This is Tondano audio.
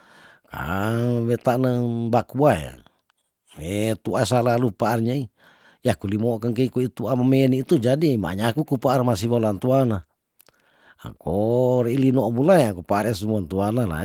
ah weta neng bakuaen wetuaa salalu paar nyei yakuli mou kengkei kuetuaa momenitu jadi manyaku kupaar masih wolaan tuana haa korei lino bulayan pare sumoon tuana nadi